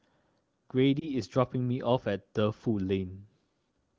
Grady is dropping me off at Defu Lane